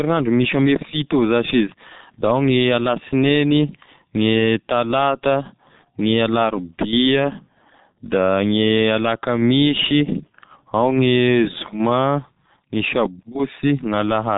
misy eo ame fito eo zash izy da ao gne alasineny, gne talata, gne alarobia, gne alakamisy ao gne zoma, gne sabosy gn'alahady.